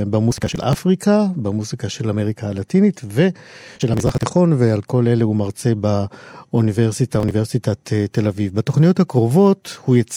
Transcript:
במוסיקה של אפריקה, במוסיקה של אמריקה הלטינית ושל המזרח התיכון, ועל כל אלה הוא מרצה באוניברסיטה, אוניברסיטת אה, תל אביב. בתוכניות הקרובות הוא יציג